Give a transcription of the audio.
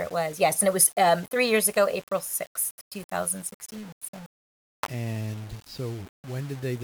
it was. Yes, and it was um, three years ago, April sixth, two thousand sixteen. So. And so, when did they